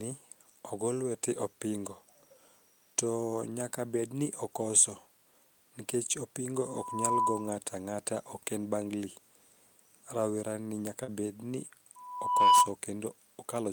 ogo lwete opingo to nyaka bedni okoso nkech opingo oknyal go ng'at ang'ata ok en bangli, rawerani nyaka bedni okoso kendo okalo